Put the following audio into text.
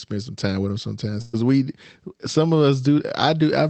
spend some time with them sometimes because we some of us do i do i've